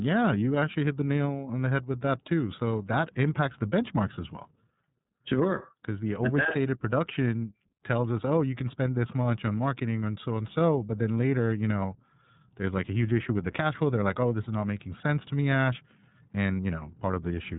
yeah, you actually hit the nail on the head with that too. So that impacts the benchmarks as well. Sure. Because the overstated production tells us, oh, you can spend this much on marketing and so and so. But then later, you know, there's like a huge issue with the cash flow. They're like, oh, this is not making sense to me, Ash. And, you know, part of the issue